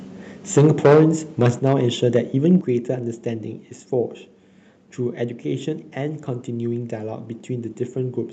Singaporeans must now ensure that even greater understanding is forged through education and continuing dialogue between the different groups